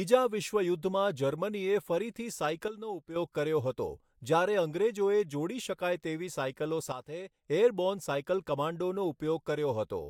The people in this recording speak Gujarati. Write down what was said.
બીજા વિશ્વયુદ્ધમાં જર્મનીએ ફરીથી સાયકલનો ઉપયોગ કર્યો હતો, જ્યારે અંગ્રેજોએ જોડી શકાય તેવી સાયકલો સાથે એરબોર્ન સાયકલ કમાન્ડોનો ઉપયોગ કર્યો હતો.